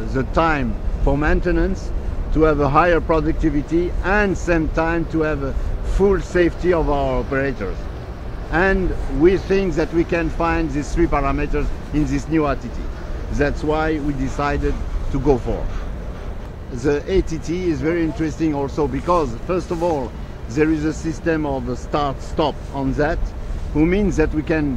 the time for maintenance, to have a higher productivity and same time to have a full safety of our operators. And we think that we can find these three parameters in this new attitude. That's why we decided to go for. The ATT is very interesting also because, first of all, there is a system of start-stop on that, who means that we can,